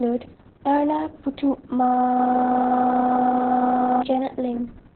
include Narana Putumaippittan Janet Lim